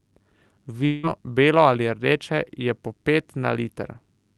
belo ali rdeče, je po pet na liter.